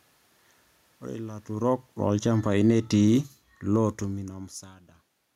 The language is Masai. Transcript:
Ore ilaturok loolchambai netii ilootum ina musaada